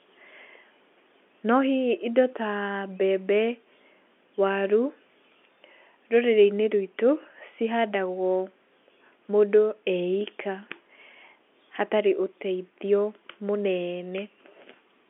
No hihi indo ta mbembe, waru, rũrĩrĩinĩ rwitũ, cihandagwo mũndũ e ika hatarĩ ũteithio mũnene.